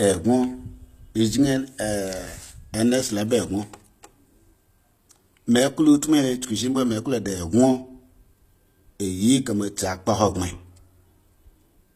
eggon me zyin enesala ba eyyon me wo utmu he chuku shi mbo da egsoneyi eka mo tsi akpa hagren